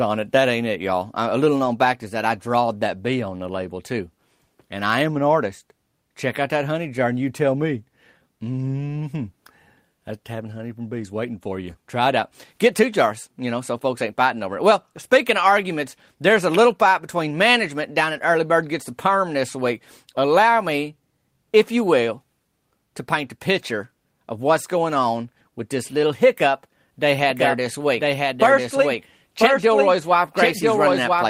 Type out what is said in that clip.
on it. That ain't it, y'all. A little known fact is that I drawed that bee on the label, too. And I am an artist. Check out that honey jar and you tell me. Mm-hmm. That's having honey from bees waiting for you. Try it out. Get two jars, you know, so folks ain't fighting over it. Well, speaking of arguments, there's a little fight between management down at Early Bird Gets the Perm this week. Allow me, if you will, to paint a picture of what's going on with this little hiccup they had there this week. Firstly, Chet Dilroy's wife Gracie's running that place. She's